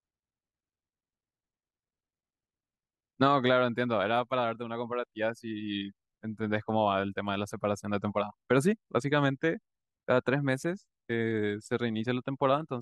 No, claro, entiendo. Era para darte una comparativa si entendés cómo va el tema de la separación de temporada. Pero sí, básicamente cada tres meses eh, se reinicia la temporada, entonces